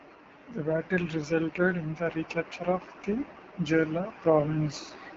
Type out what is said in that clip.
The battle resulted in the recapture of the Jeolla province.